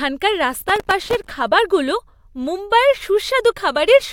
এখানকার রাস্তার পাশের খাবারগুলো মুম্বাইয়ের সুস্বাদু খাবারের